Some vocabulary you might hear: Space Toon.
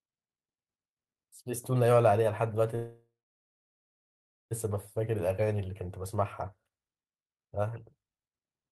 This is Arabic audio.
سبيس تون لا يعلى عليها لحد دلوقتي لسه بف- فاكر الاغاني اللي كنت بسمعها آه